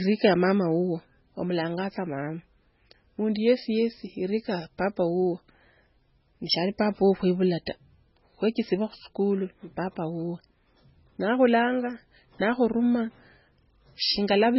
erika ya mama wuwo, omulanga tsa mama, mundu yesi yesi irika ya papa wowo, na tsali papa woo khuibula taa, khuekisibwa musikuli ne papa wuwo, nakhulanga, nakhuruma, shingala ne